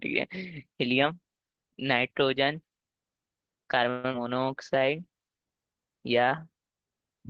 ठीक है helium nitrogen carbon monoxide या